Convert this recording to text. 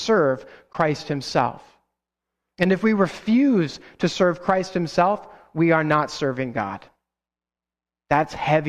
serve Christ himself. And if we refuse to serve Christ himself, we are not serving God. That's heavy